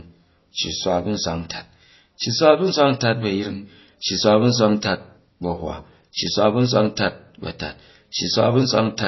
cci swa bu̱ nswak ntat, cci swa bu̱ nswak ntat bu̱ a̱yring, cci swa bu̱ nswak ntat bu̱ a̱hwa, cci swa bu̱ nswak ntat bu̱ a̱tat, cci swa bu̱ nswak ntat